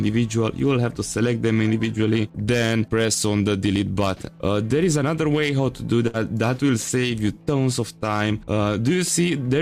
individual you will have to select them individually then press on the delete button uh, there is another way how to do that that will save you tons of time uh, do you see there